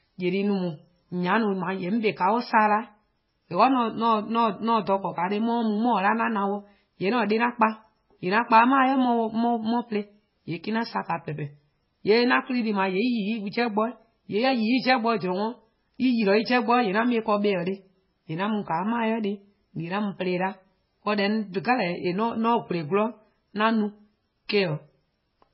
:belih 'i :daa, :nyaa 'i :daa :yee' 'on kpa 'o en-' san-dih 'weh, because 'on se dha :korn :neheh' 'on 'ye mo 'on 'ya-a 'o 'an na-dih. 'An-a' deh+ 'an 'kpa, 'an 'kpa 'de 'de 'mae' 'on 'ye-a plo :yee' me-: 'an san :peh :peh. :yee' 'an 'kpa deh+ :yee' en yi en 'jeh bo 'weh. :yee' :mor en yi en ;jeh 'weh-eh :dao' :mor en yi-dih en 'jeh bo :yee' 'an mu ken 'kpa-' :neheh, :yee' ;an m ju 'de 'mae: 'i 'na u plo-dih. :yee deh deh 'jeh :mor 'on gwle :gwlor 'an no-a eh- 'o